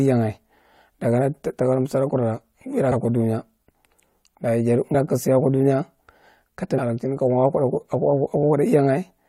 dtiyan, takuna tisadakura umvoira ako dileya umvoira kasi ako duya ka tambi alok chimga kahau ako huda iyan